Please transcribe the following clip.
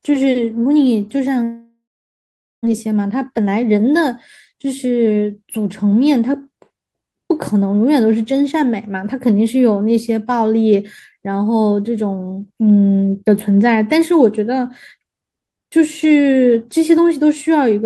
就是如你就像这些嘛，它本来人的就是组成面，它不可能永远都是真善美嘛，它肯定是有那些暴力，然后这种嗯的存在。但是我觉得就是这些东西都需要一个